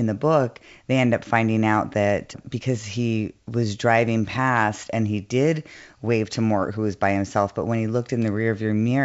In the book, they end up finding out that because he was driving past and he did wave to Mort, who was by himself, but when he looked in the rear view mirror,